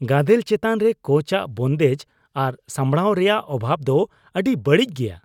ᱜᱟᱫᱮᱞ ᱪᱮᱛᱟᱱ ᱨᱮ ᱠᱳᱪ ᱟᱜ ᱵᱚᱱᱫᱮᱡ ᱟᱨ ᱥᱟᱢᱵᱲᱟᱣ ᱨᱮᱭᱟᱜ ᱚᱵᱷᱟᱵᱽ ᱫᱚ ᱟᱹᱰᱤ ᱵᱟᱹᱲᱤᱡ ᱜᱮᱭᱟ ᱾